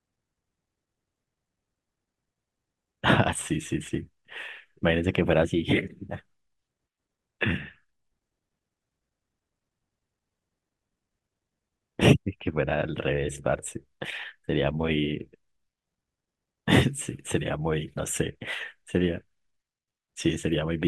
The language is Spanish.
Ah, sí, sí, sí. Imagínense que fuera así. Que fuera al revés, parce. Sería muy, sí, sería muy, no sé. Sería. Sí, sería muy